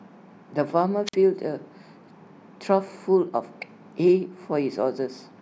the farmer filled A trough full of hay for his horses